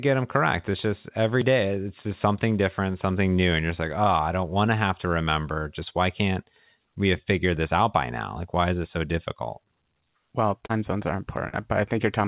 get them correct. It's just every day, it's just something different, something new. And you're just like, oh, I don't want to have to remember. Just why can't we have figured this out by now. Like, why is it so difficult? Well, time zones are important, but I think you're talking